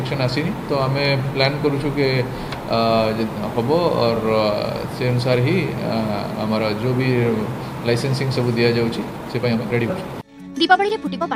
आसीनी तो आम प्लां कर हम और से अनुसार ही आमर जो भी लाइसेंसिंग सब दि जाऊँगी से आम दीपावली फुटब बाण